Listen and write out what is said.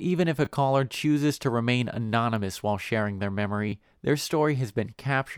even if a caller chooses to remain anonymous while sharing their memory, their story has been captured,